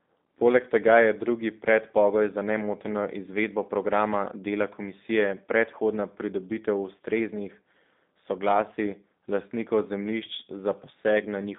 Poleg tega je drugi predpogoj za nemoteno izvedbo programa dela komisije predhodna pridobitev ustreznih soglasij lastnikov zemljišč za poseg na